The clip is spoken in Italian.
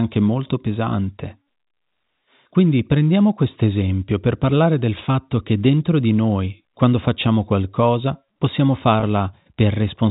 anche molto pesante. Quindi prendiamo quest'esempio per parlare del fatto che dentro di noi, quando facciamo qualcosa, Possiamo farla per